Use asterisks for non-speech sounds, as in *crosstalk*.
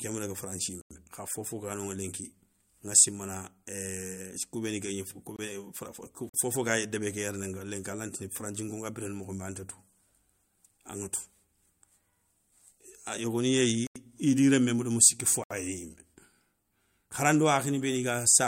nké ma daga franchi yimé kha fofo ga noŋa lenki ŋa simana a *hesitation* kou béni guégni fou fofo gayi débé ké yéré lenki a lanta tini franthinko nga biréné mokho nbé a nteutou aŋeutou. Yogoni yéyi idi rémmé ma démou siki foyer yimé harando akhini béni ga sakhé